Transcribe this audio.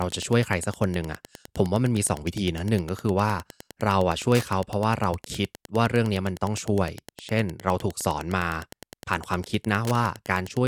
ราจะช่วยใครสักคนหนึ่งอ่ะผมว่ามันมี2วิธีนะหนึ่งก็คือว่าเราอะช่วยเขาเพราะว่าเราคิดว่าเรื่องนี้มันต้องช่วย เช่นเราถูกสอนมาผ่านความคิดนะว่าการช่ว